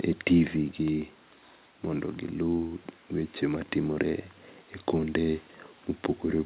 e tv gi mondo gi luw weche matimore kuonde mopogore